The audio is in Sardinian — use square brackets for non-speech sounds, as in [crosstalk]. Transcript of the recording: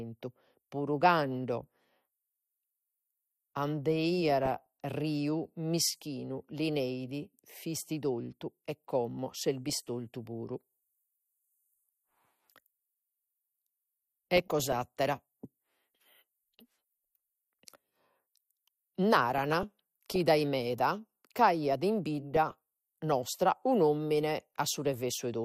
Puru cando [hesitation] Riu, mischinu, li neit, fis tortu e como ses bistortu puru. Ecco s’attera. Naran chi dai meda c'aiat in bidda nostra un'omine a su revessu 'e